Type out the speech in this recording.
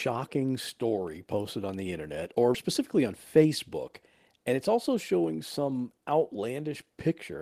shocking story posted on the internet, or specifically on Facebook, and it's also showing some outlandish picture,